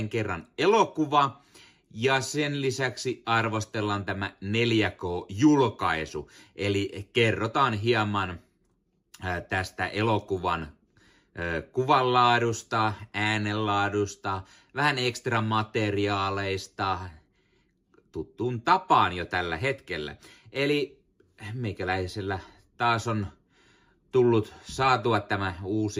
kerran elokuva, ja sen lisäksi arvostellaan tämä 4K-julkaisu, eli kerrotaan hieman äh, tästä elokuvan äh, kuvanlaadusta, äänenlaadusta, vähän ekstra materiaaleista, tuttuun tapaan jo tällä hetkellä. Eli meikäläisellä taas on tullut saatua tämä uusin,